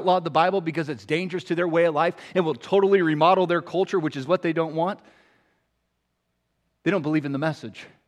outlawed the Bible because it's dangerous to their way of life and will totally remodel their culture, which is what they don't want, they don't believe in the message.